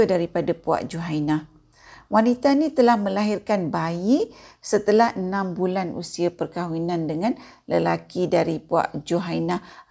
daripada Puak Juhainah. Wanita ini telah melahirkan bayi setelah enam bulan usia perkahwinan dengan lelaki dari Puak Juhainah